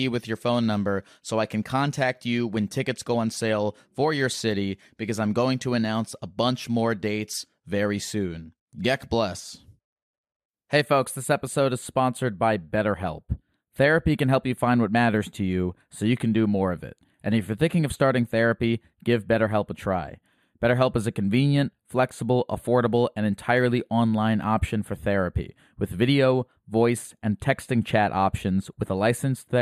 with your phone number so I can contact you when tickets go on sale for your city because I'm going to announce a bunch more dates very soon. Geck bless. Hey, folks, this episode is sponsored by BetterHelp. Therapy can help you find what matters to you so you can do more of it. And if you're thinking of starting therapy, give BetterHelp a try. BetterHelp is a convenient, flexible, affordable, and entirely online option for therapy with video, voice, and texting chat options with a licensed